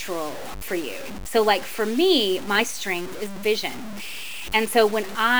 natural for you. So, like for me, my strength is vision. And so when